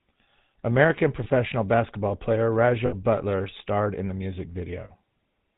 American professional basketball player Rasual Butler starred in the music video.